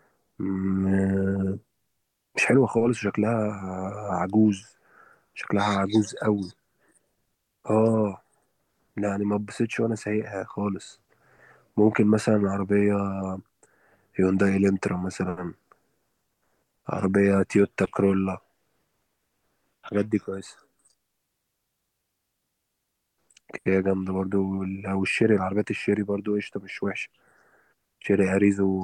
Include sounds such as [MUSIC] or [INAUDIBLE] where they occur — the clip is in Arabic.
م- مش حلوة خالص شكلها عجوز شكلها [LAUGHS] عجوز قوي اه يعني ما اتبسطش وانا سايقها خالص ممكن مثلا عربية هيونداي الانترا مثلا عربية تويوتا كرولا الحاجات دي كويسة هي جامدة برضو وال- والشيري العربيات الشيري برضو قشطة مش وحشة شيري أريزو